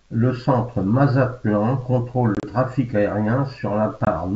Le Centre Mazatlán contrôle le trafic aérien sur la part